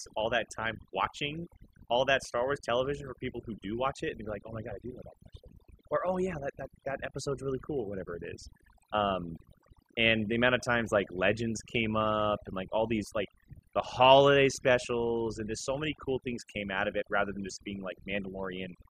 all that time watching all that Star Wars television for people who do watch it and be like, oh my god, I do know that question, or oh yeah, that that that episode's really cool, or whatever it is. Um, and the amount of times like Legends came up and like all these like the holiday specials and just so many cool things came out of it rather than just being like Mandalorian,